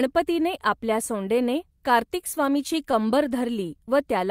गणपतीने आपल्या सोंडेने कार्तिकस्वामीची कंबर धरली व त्याला